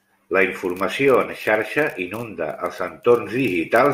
La informació en xarxa inunda els entorns digitals